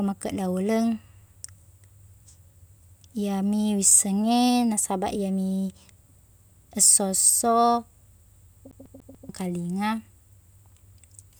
makkeda uleng iyami wisseng e nasabaq iyemi esso-esso uwangkalinga